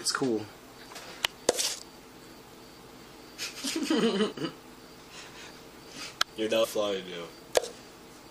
It's cool. Your nose flying, yo.